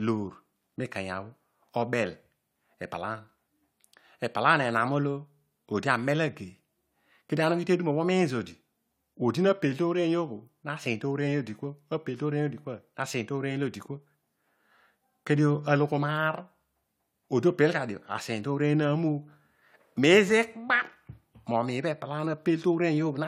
loor ikenya. obel obho ipalaan epalan enaan olo odi amel ageiy kedio ana ughi kedum, odi na pel to orein na siin tooreiy kedio aloghom aar rodi opel ghadio asiin tooreiy lo na mooghe miin ezo ikpar momiin obho odi na